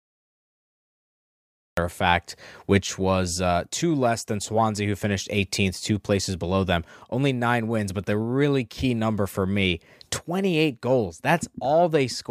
of fact, which was uh, two less than Swansea, who finished 18th, two places below them. Only nine wins, but the really key number for me 28 goals. That's all they scored